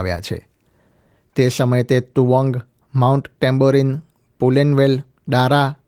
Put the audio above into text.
આવ્યા છે તે સમયે તે તુવોંગ માઉન્ટ ટેમ્બોરિન પુલેનવેલ ડારા